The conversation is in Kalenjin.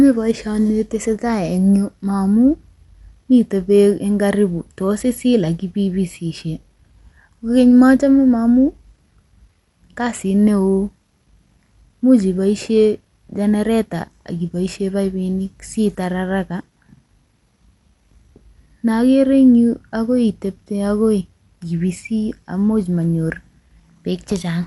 boisioni tesetai en kireyu amun miten beek en karibu tos isil ak ibeibisishe. Kogeny mochome ngamun kasit neo, imuch iboisien genetor ak iboishen baibunik asitar haraka. Nee ogere en yu ko agoi itepte agoi ibisi amun monyor beek che chang.